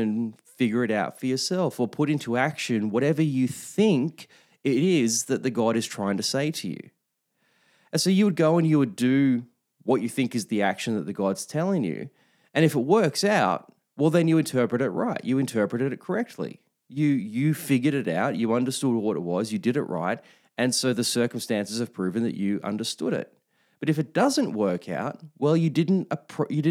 and figure it out for yourself or put into action whatever you think it is that the God is trying to say to you. And so you would go and you would do what you think is the action that the God's telling you. And if it works out, well, then you interpret it right. You interpreted it correctly. You, you figured it out. You understood what it was. You did it right. And so the circumstances have proven that you understood it. But if it doesn't work out, well, you didn't, you